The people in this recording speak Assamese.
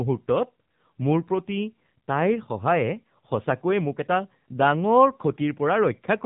মুহূৰ্তত মোৰ প্ৰতি তাইৰ সহায়ে সঁচাকৈয়ে মোক এটা ডাঙৰ ক্ষতিৰ পৰা ৰক্ষা